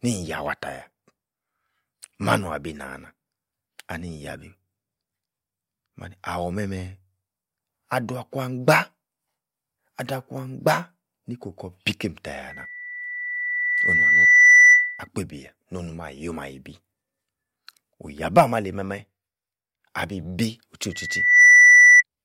ni-yah wah tayah, mah-nua bi nah-nah? ani-in-yabi, mani ah-wor-meh-meh adua-kwan-gban adei-akuan gbahn niko-kor bikeim tayah-nah? onu-nua-ni akpeibiyah nonu-meh ayoom- mah-yibi, on-yabi ameh-ali-meh-meh, abi-bil-wui-tcheiyi oh-tchir tchi,